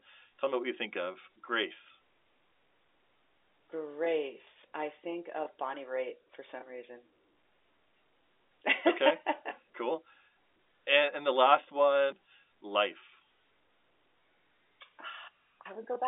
Tell me what you think of grace. Grace. I think of Bonnie Raitt for some reason. Okay, cool. And, and the last one, life. Ah, I would go back